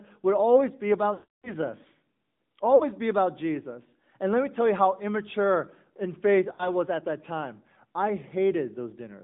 would always be about Jesus. Always be about Jesus. And let me tell you how immature in faith was at that time. I hated those dinners.